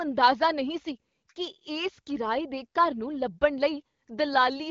ਅੰਦਾਜ਼ਾ ਨਹੀਂ ਸੀ ਕੀ ਇਸ ਕਿਰਾਏ ਦੇ ਘਰ ਨੂੰ ਲੱਭਣ ਲਈ ਦਲਾਲੀ